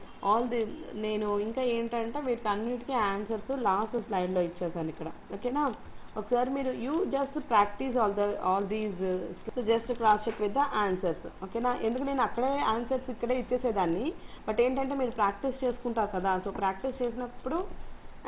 all the నేను ఇంకా ఏంటంటే వీటికి అన్నిటికీ ఆన్సర్స్ లాస్ట్ స్లైడ్లో ఇచ్చేసాను ఇక్కడ ఓకేనా ఒకసారి మీరు you just practice all the all these so just cross check with the answers ఓకేనా ఎందుకు నేను అక్కడే ఆన్సర్స్ ఇక్కడే ఇచ్చేసేదాన్ని బట్ ఏంటంటే మీరు ప్రాక్టీస్ చేసుకుంటారు కదా సో ప్రాక్టీస్ చేసినప్పుడు